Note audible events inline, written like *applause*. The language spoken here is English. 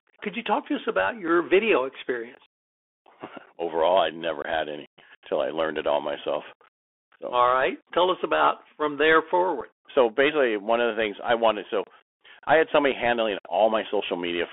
Could you talk to us about your video experience? *laughs* overall, I never had any until I learned it all myself. So, all right. Tell us about from there forward. So basically, one of the things I wanted, so I had somebody handling all my social media